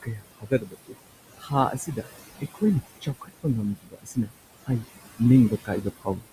ꯀꯌꯥ ꯊꯥꯗꯔꯕꯁꯨ ꯊꯥ ꯑꯁꯤꯗ ꯑꯩꯈꯣꯏꯅ ꯆꯥꯎꯈꯠꯄ ꯉꯝꯗ꯭ꯔꯤꯕ ꯑꯁꯤꯅ ꯑꯩ ꯅꯤꯡꯕ ꯀꯥꯏꯕ ꯐꯥꯎꯏ ꯫